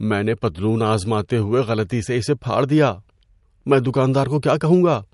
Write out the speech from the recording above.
میں نے پتلون آزماتے ہوئے غلطی سے اسے پھاڑ دیا۔ میں دکاندار کو کیا کہوں گا؟